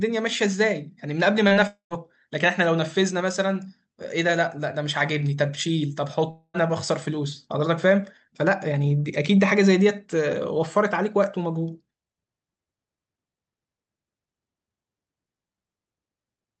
الدنيا ماشية ازاي يعني من قبل ما ننفذ اهو لكن احنا لو نفذنا مثلا آه، ايه ده لا لا ده مش عاجبني طب شيل طب حط انا بخسر فلوس حضرتك فاهم فلا يعني دي اكيد دي حاجة زي ديت آه، وفرت عليك وقت ومجهود